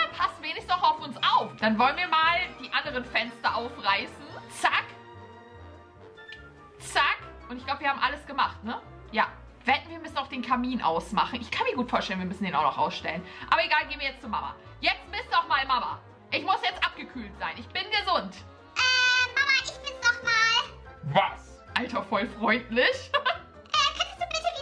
passt wenigstens noch auf uns auf. Dann wollen wir mal die anderen Fenster aufreißen Und ich glaube, wir haben alles gemacht, ne? Ja. Wetten, wir müssen auch den Kamin ausmachen. Ich kann mir gut vorstellen, wir müssen den auch noch ausstellen. Aber egal, gehen wir jetzt zu Mama. Jetzt misst doch mal, Mama. Ich muss jetzt abgekühlt sein. Ich bin gesund. Äh, Mama, ich misst doch mal. Was? Alter, voll freundlich.